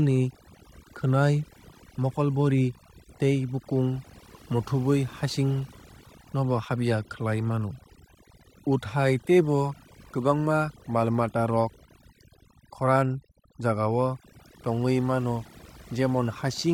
ni khwnai mokolbori tei bukung muthubwui hacching no habya khlai mano. Ut hai teibo kwbangma mal mata rok khoran jagao tongwui mano jemon hacching